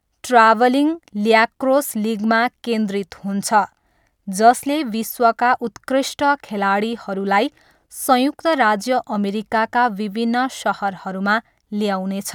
Travelling lacrosse लिगमा केन्द्रित हुन्छ जसले विश्वका उत्कृष्ट खेलाडीहरूलाई संयुक्त राज्य अमेरिकाका विभिन्न सहरहरूमा ल्याउनेछ।